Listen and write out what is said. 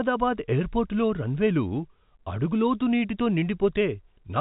అహ్మదాబాద్ ఎయిర్పోర్టులో రన్వేలు అడుగు లోతు నీటితో నిండిపోతే నా